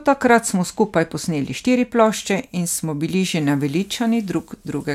takrat smo skupaj posneli štiri plošče in smo bili že naveličani drug drugega.